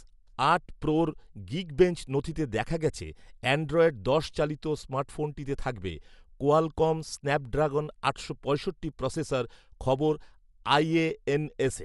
আট প্রো’র গিকবেঞ্চ নথিতে দেখা গেছে অ্যান্ড্রয়েড দশ চালিত স্মার্টফোনটিতে থাকবে কোয়ালকম স্ন্যাপড্রাগন আটশো পঁয়ষট্টা প্রসেসর, খবর আইএএনএসের